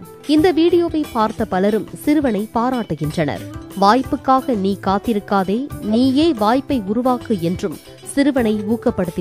இந்த வீடியோவை பார்த்த பலரும் சிறுவனை பாராட்டுகின்றனர் வாய்ப்புக்காக நீ காத்திருக்காதே நீயே வாய்ப்பை உருவாக்கு என்றும் சிறுவனை